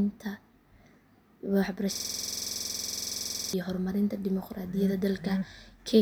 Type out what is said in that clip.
iyo horumarinta dimoqraadiyadda dalka